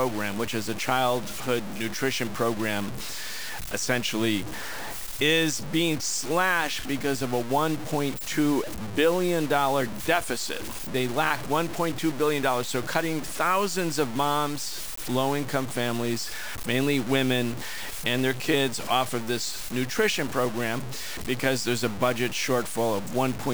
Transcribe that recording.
program, which is a childhood nutrition program, essentially is being slashed because of a 1.2 billion dollar deficit. They lack 1.2 billion dollars, so cutting thousands of moms, low-income families, mainly women and their kids off of this nutrition program because there's a budget shortfall of 1.2